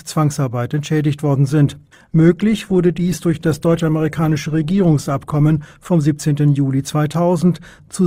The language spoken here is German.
Zwangsarbeit entschädigt worden sind. Möglich wurde dies durch das deutsch-amerikanische Regierungsabkommen vom 17. Juli 2000,